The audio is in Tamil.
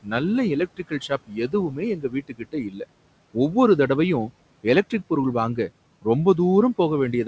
நல்ல எலக்ட்ரிக்கல் ஷாப் எதுவுமே எங்க வீட்டு கிட்ட இல்ல. ஒவ்வொரு தடவையும் எலக்ட்ரிக் பொருள் வாங்க ரொம்ப தூரம் போக வேண்டியதா